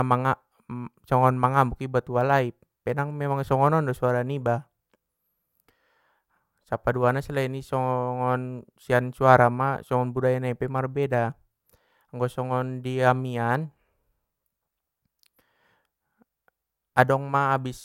manga- songon na mangamuk iba tu alai pe nang memang songon ma suara niba. Sappadua na selain i songon sian suara ma songon sian budaya nai marbeda, anggo songon i ami an, adong ma abis